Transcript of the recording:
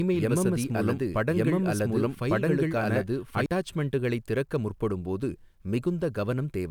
Email வசதி அல்லது MMS மூலம் படங்கள் அல்லது ஃபைல்களுக்கான அட்டாச்மென்ட்களை திறக்க முற்படும்போது மிகுந்த கவனம் தேவை.